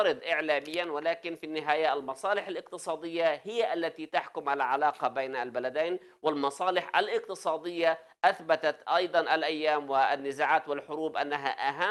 إعلاميا ولكن في النهاية المصالح الاقتصادية هي التي تحكم العلاقة بين البلدين والمصالح الاقتصادية أثبتت أيضا الأيام والنزاعات والحروب أنها أهم